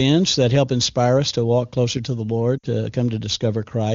events that help inspire us to walk closer to the Lord, to come to discover Christ.